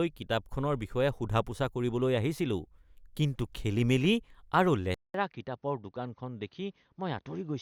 কিতাপখনৰ বিষয়ে সোধা-পোছা কৰিবলৈ আহিছিলো কিন্তু খেলিমেলি আৰু লেতেৰা কিতাপৰ দোকানখন দেখি মই আঁতৰি